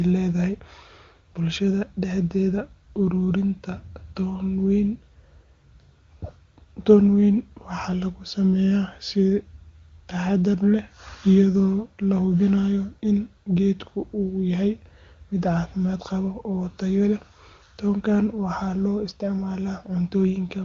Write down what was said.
leedahay. Bulshada dhexdeeda, ururinta toon weyn waxaa lagu sameeyaa si taxadar leh iyadoo la hubinayo in geedku uu yahay mid caafimaad qaba oo tayo leh. Toonkan waxaa loo isticmaalaa cuntooyinka